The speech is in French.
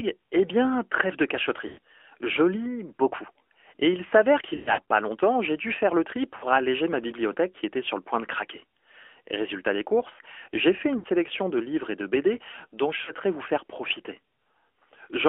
Eh bien, trêve de cachotterie. Je lis beaucoup. Et il s'avère qu'il n'y a pas longtemps, j'ai dû faire le tri pour alléger ma bibliothèque qui était sur le point de craquer. Résultat des courses, j'ai fait une sélection de livres et de BD dont je souhaiterais vous faire profiter. J'en